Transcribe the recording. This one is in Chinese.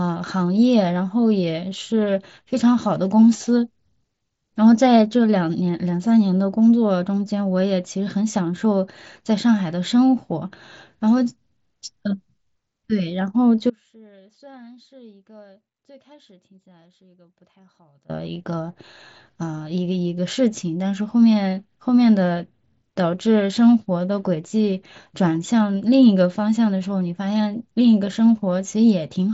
呃行业，然后也是非常好的公司。然后在这两年两三年的工作中间，我也其实很享受在上海的生活。对，然后就的一个，呃，一个一个事情，但是后面后面的导致生活的轨迹转向另一个方向的时候，你发现另一个生活其实也挺